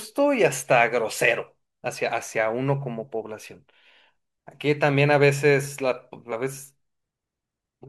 y hasta grosero hacia, hacia uno como población. Aquí también a veces, la, a veces,